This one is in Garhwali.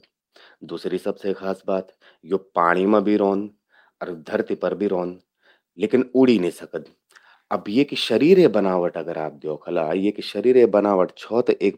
दूसरी सबसे खास बात..यो पाणि मां भी रौंद अर धरति पर भी रौंद। पेंग्लिवन उड़ी नि सकद। अब येका शरीरे बनावट आप द्योखला, येका शरीरे बनावट छौ त एक